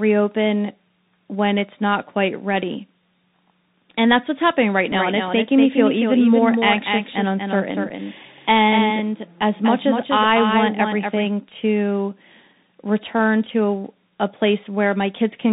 reopen when it's not quite ready. And that's what's happening right now. And it's making me feel even more anxious and uncertain. And as much as I want everything to return to a place where my kids can